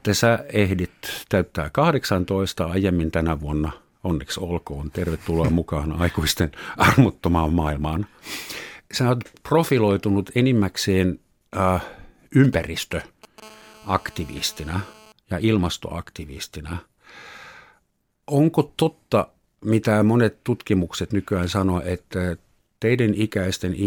sä ehdit täyttää 18 aiemmin tänä vuonna. Onneksi olkoon. Tervetuloa mukaan aikuisten armottomaan maailmaan. Sä oot profiloitunut enimmäkseen äh, ympäristöaktivistina ja ilmastoaktivistina. Onko totta, mitä monet tutkimukset nykyään sanoo, että teidän ikäisten